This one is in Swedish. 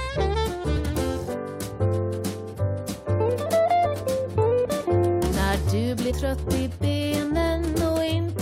När du blir trött i benen och inte